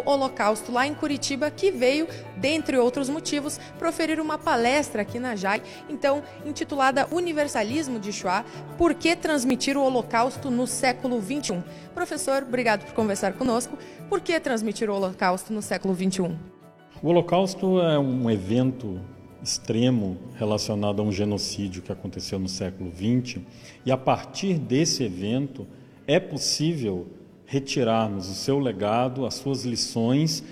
Holocausto lá em Curitiba, que veio, dentre outros motivos, proferir uma palestra aqui na JAI, então intitulada Universalismo de Shoah, por que transmitir o Holocausto no século XXI? Professor, obrigado por conversar conosco. Por que transmitir o Holocausto no século XXI? O Holocausto é um evento extremo relacionado a um genocídio que aconteceu no século XX, e a partir desse evento é possível retirarmos o seu legado, as suas lições